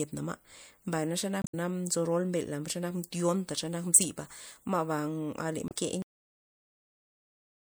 ma', mbay xe nak na nzo rol mbela' xe nak mtyonta' xe nak mxiba' ba ale ma' nkey